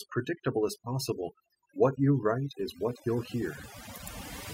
predictable as possible: 'what-you-write-is-what-you'll-hear'.